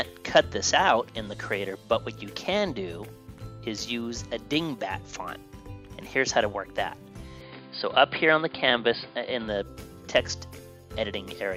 cut this out in the creator, but what you can do is use a dingbat font. And here's how to work that. So up here on the canvas uh, in the text editing